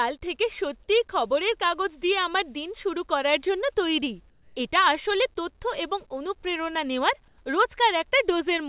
কাল থেকে সত্যিই খবরের কাগজ দিয়ে আমার দিন শুরু করার জন্য তৈরি। এটা আসলে তথ্য এবং অনুপ্রেরণা নেওয়ার রোজকার একটা ডোজের